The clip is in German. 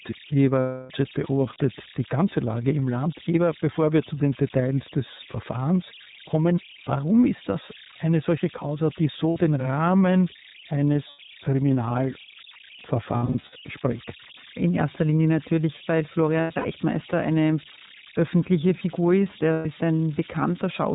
Eva Konzett beobachtet die ganze Lage im Land. Eva, bevor wir zu den Details des Verfahrens kommen, warum ist das eine solche Causa, die so den Rahmen eines Kriminalverfahrens sprengt? In erster Linie natürlich, weil Florian Deichtmeister eine öffentliche Figur ist. Er ist ein bekannter